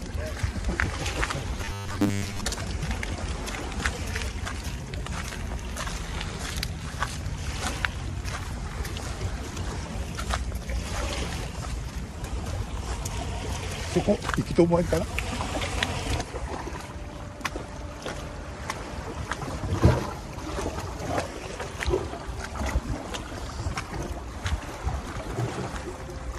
そこ行きと思えたら